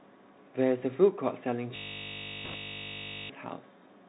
There IS A Food Court Selling House